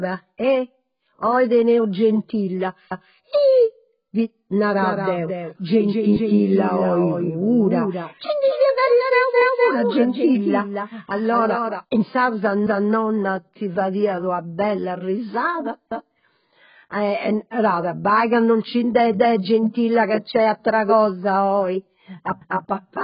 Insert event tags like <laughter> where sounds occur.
eh oi teneus, <unintelligible> hi, narà deu, gintilla oi pura, nci ndi fiat ariseru puru gintilla. Allora, insaras nonna si fadiat una bella risada e <hesitation> narat, bai ca non nci nd'est gintilla ca nc'est atera cosa oi a papai